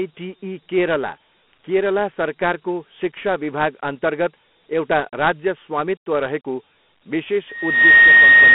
KITE Kerala, Kerala सरकारको शिक्षा विभागअन्तर्गत एउटा राज्य स्वामित्व रहेको विशेष उद्देश्य कम्पनी